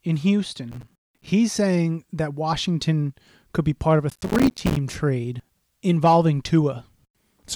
in Houston, He's saying that Washington could be part of a three team trade involving Tua. So